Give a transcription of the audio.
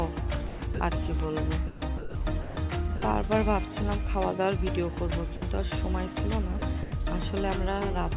আর কি বলবো বারবার ভাবছিলাম খাওয়া দাওয়ার ভিডিও করবো কিন্তু আর সময় ছিল না আসলে আমরা রাত্রে